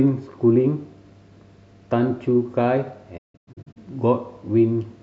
Schooling Tan Choo Kai and Godwin